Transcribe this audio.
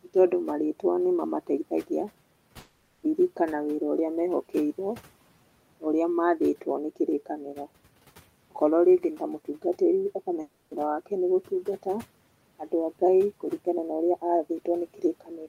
nĩ tondũ marĩtwa nĩmamateithagia kũririkana wĩra ũrĩa mehokeirwo norĩa mathĩtwo nĩ kĩrĩkanĩro. Okorwo rĩngĩ nĩ ta mũtungatĩri, akamenya wĩra wake nĩ gũtungata andũ a Ngai kũringana na ũrĩa athĩtwo nĩ kĩrĩkanĩro.